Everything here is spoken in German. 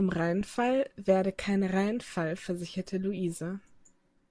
Rheinfall werde kein Reinfall, versicherte Louise.